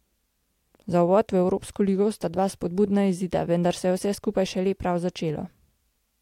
Za uvod v evropsko ligo sta dva spodbudna izida, vendar se je vse skupaj šele prav začelo.